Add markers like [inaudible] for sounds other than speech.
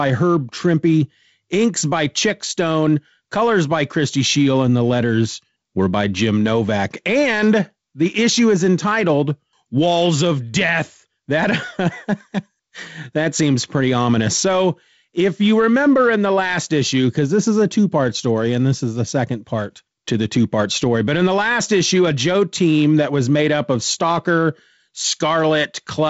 by Herb Trimpe, inks by Chic Stone, colors by Christie Scheele, and the letters were by Jim Novak. And the issue is entitled Walls of Death. That [laughs] that seems pretty ominous. So, if you remember in the last issue, because this is a two part story and this is the second part to the two part story, but in the last issue, a Joe team that was made up of Stalker, Scarlett,